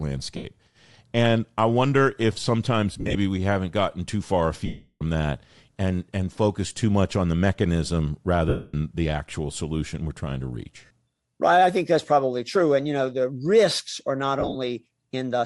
landscape. And I wonder if sometimes maybe we haven't gotten too far afield from that and, and focused too much on the mechanism rather than the actual solution we're trying to reach. Right. I think that's probably true. And, you know, the risks are not only in the